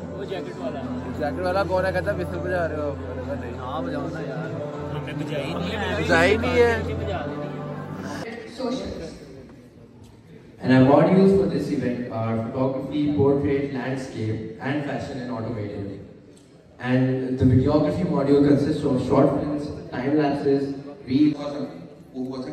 वो जैकेट वाला जैकेट वाला कौन है कहता बिस्तर बजा रहे हो नहीं हाँ बजाओ यार हमने बजाई नहीं बजाई नहीं है And our modules for this event are photography, portrait, landscape, and fashion and automotive. And the videography module consists of short films, time lapses, reels. वो हुआ था